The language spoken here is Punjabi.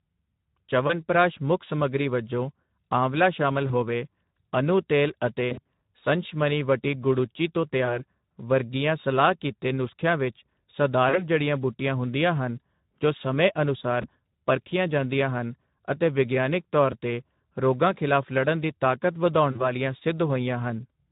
ਚਵਨਪ੍ਰਾਸ਼ ਮੁੱਖ ਸਮੱਗਰੀ ਵਜੋਂ ਆਂਵਲਾ ਸ਼ਾਮਲ ਹੋਵੇ, ਅਨੂ ਤੇਲ ਅਤੇ ਸੰਸ਼ਮਨੀ ਵਟੀ ਗੁੜੂਚੀ ਤੋਂ ਤਿਆਰ ਵਰਗੀਆਂ ਸਲਾਹ ਕੀਤੇ ਨੁਸਖਿਆਂ ਵਿੱਚ ਸਧਾਰਨ ਜੜੀਆਂ ਬੂਟੀਆਂ ਹੁੰਦੀਆਂ ਹਨ ਜੋ ਸਮੇਂ ਅਨੁਸਾਰ ਪਰਖੀਆਂ ਜਾਂਦੀਆਂ ਹਨ ਅਤੇ ਵਿਗਿਆਨਕ ਤੌਰ ਤੇ ਰੋਗਾਂ ਖ਼ਿਲਾਫ਼ ਲੜਨ ਦੀ ਤਾਕਤ ਵਧਾਉਣ ਵਾਲੀਆਂ ਸਿੱਧ ਹੋਈਆਂ ਹਨ।